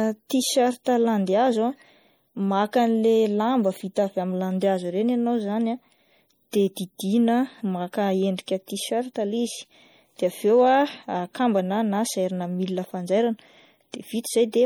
tiserta landihazo ah, maka an'le lamba vita avy amin'ny landihazo ireny ianao zany ah de didina maka endrika tiserta ilay izy de avy eo ah akambana na zairina amin'ny milina fanjairana de vita izay ah de